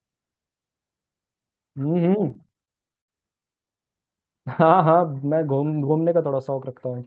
हम्म हम्म, हाँ हाँ मैं घूम घूमने का थोड़ा शौक रखता हूँ